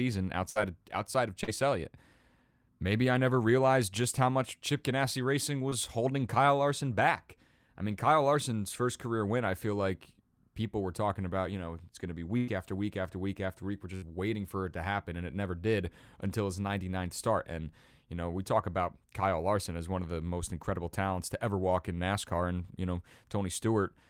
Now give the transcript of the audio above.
season outside of, outside of Chase Elliott. Maybe I never realized just how much Chip Ganassi Racing was holding Kyle Larson back. I mean, Kyle Larson's first career win, I feel like people were talking about, you know, it's going to be week after week after week after week. We're just waiting for it to happen, and it never did until his 99th start. And, you know, we talk about Kyle Larson as one of the most incredible talents to ever walk in NASCAR, and, you know, Tony Stewart